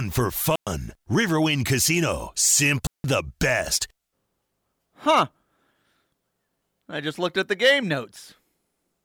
for fun. Riverwind Casino, simply the best. Huh. I just looked at the game notes.